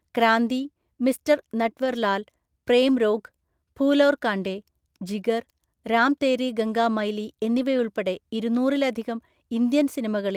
Kranti, Mister Natwarlal, Prem Rog, Phool Aur Kaante, Jigar, Ram Teri Ganga Maili എന്നിവയുൾപ്പെടെ ഇരുന്നൂറിലധികം Indian സിനിമകളിൽ